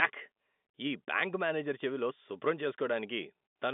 యాక్. ఈ bank manager చెవిలో శుభ్రం చేసుకోడానికి తన